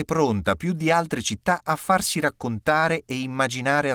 pronta più di altre città a farsi raccontare e immaginare